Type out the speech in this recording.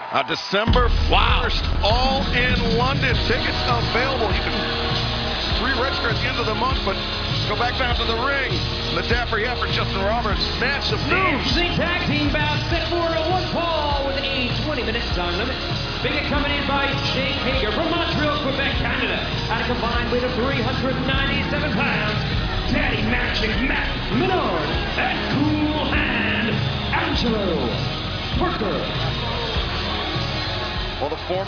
A December 1st, wow. all in London. Tickets available. You can re-register at the end of the month, but go back down to the ring. The dapper yet for Justin Roberts. Massive news. The tag team bout set for a one fall with a 20-minute time limit. coming accompanied by Shane Hager from Montreal, Quebec, Canada, at a combined weight of 397 pounds. Daddy Magic Matt Menard, and Cool Hand Angelo Parker the former